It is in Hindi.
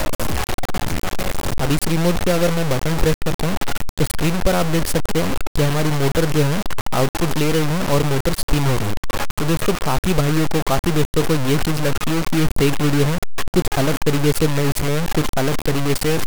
अब इस रिमोट के अगर मैं बटन प्रेस करता हूँ तो स्क्रीन पर आप देख सकते हो कि हमारी मोटर जो है आउटपुट ले रही है और मोटर स्पिन हो रही है तो दोस्तों काफ़ी भाइयों को काफ़ी दोस्तों को ये चीज़ लगती है कि ये फेक वीडियो है कुछ अलग तरीके से मैं इसमें कुछ अलग तरीके से